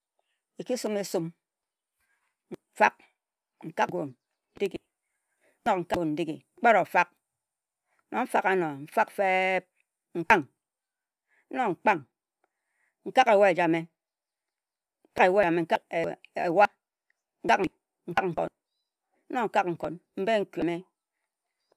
erig esum e-sum-m, n-sum, n-kak ngun, n-kpet o-fak. Nong n-fak a-no, n-fak-feb-eeh, mkpang n-ok mpang, nkak ewa ejame, n-kak nkon, mbie n-garie.